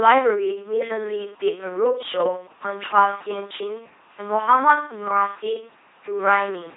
library recently did a roadshow on Chua Sian Chin and Mohammad Nurrasyid Juraimi